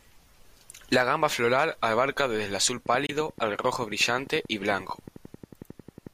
La gama floral abarca desde el azul pálido al rojo brillante y blanco.